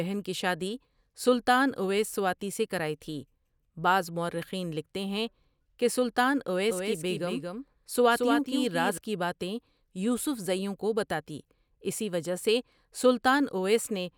بہن کی شادی سلطان اویس سواتی سے کراٸ تھی بعض مٶرٸحین لکھتے ہیکہ سلطان اویس کی بیگم سواتیوں کی راض کی باتیں یوسفذیوں کو بتاتی اسی وجہ سے سلطان اویس بے